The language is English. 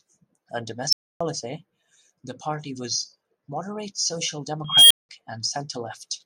On domestic policy, the party was moderate social-democratic and centre-left.